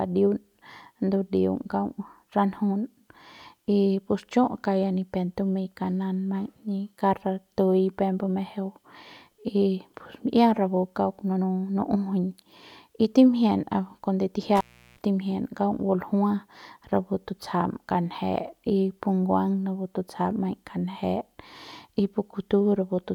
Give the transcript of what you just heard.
mabadiun ndudiung kaung ranjun y pus chu kauk ya ni pep tumei kanan maiñ ni kauk ratu'ui peuk bumejeu y pus mi'ia rapu kauk nunu nu'ujuiñ y timjie'em cuando tijia'am timjie'em kaung buljua rapu tutsjam kanje y pu nguang rapu maiñ tutsjam kanje y pu kutu rapu